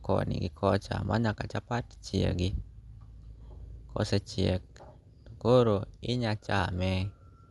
koni gi kocha ma nyaka chapt chiegi. Kosechiek to koro inya chame